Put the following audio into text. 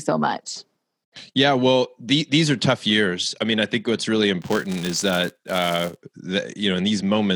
so much? Yeah, well, the, these are tough years. I mean, I think what's really important is that, uh, that you know, in these moments